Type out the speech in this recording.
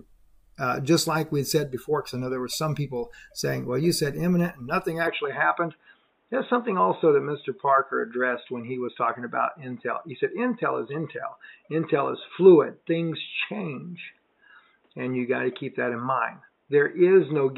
uh, just like we said before, because I know there were some people saying, well, you said imminent and nothing actually happened. That's something also that Mr. Parkes addressed when he was talking about Intel. He said, Intel is Intel. Intel is fluid. Things change and you got to keep that in mind. There is no